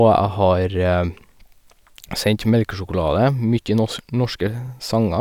jeg har sendt melkesjokolade, mye nos norske sanger,